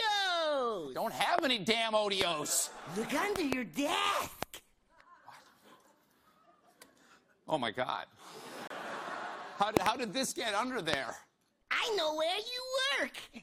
odios? Don't have any damn odios. Look under your desk. What? Oh, my God. How, how did this get under there? I know where you work